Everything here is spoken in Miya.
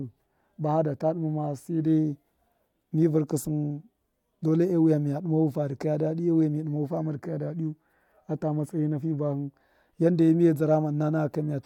bahada taɗim sai dai mi vṫrkṫsṫn dole ewiyer miya dṫma hu fad aha piya tṫ ma chra fama daha pṫyatṫ mau ata masayi na fi bahṫi yanda emiye zderama ina nakaka miya